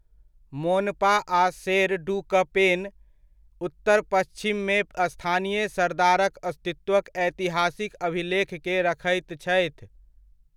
मोनपा आ शेरडुकपेन, उत्तर पच्छिममे स्थानीय सरदारक अस्तित्वक ऐतिहासिक अभिलेख के रखैत छथि।